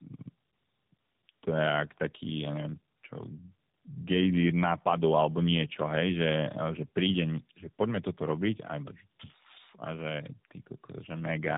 to je ak taký, ja neviem, čo, gejzír nápadov alebo niečo, hej, že, e, že príde, že poďme toto robiť a iba, že, a že, ty koko, že mega